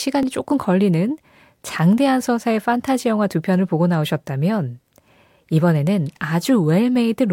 시간이 조금 걸리는 장대한 서사의 판타지 영화 두 편을 보고 나오셨다면 이번에는 아주 웰메이드